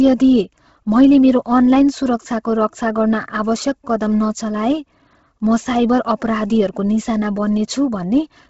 यदि मैले मेरो अनलाइन सुरक्षाको रक्षा गर्न आवश्यक कदम नचलाए म साइबर अपराधीहरूको निशाना बन्नेछु भन्ने